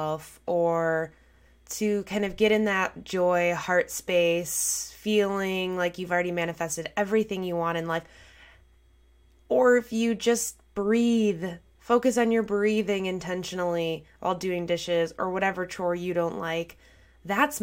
or to kind of get in that joy heart space, feeling like you've already manifested everything you want in life. Or if you just breathe, focus on your breathing intentionally while doing dishes or whatever chore you don't like, that's